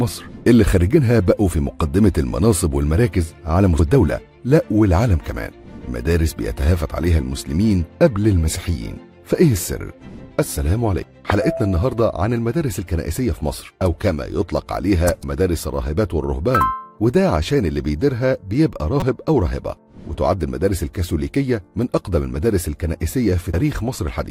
مصر اللي خريجينها بقوا في مقدمة المناصب والمراكز على مستوى الدولة لا والعالم كمان مدارس بيتهافت عليها المسلمين قبل المسيحيين فإيه السر؟ السلام عليكم حلقتنا النهاردة عن المدارس الكنائسية في مصر أو كما يطلق عليها مدارس الراهبات والرهبان وده عشان اللي بيديرها بيبقى راهب أو راهبة وتعد المدارس الكاثوليكية من أقدم المدارس الكنائسية في تاريخ مصر الحديث